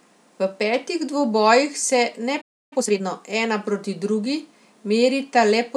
V napetih dvobojih se neposredno, ena proti drugi, merita le